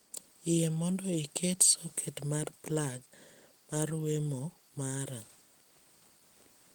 Yie mondo iket soket mar plag mar wemo mara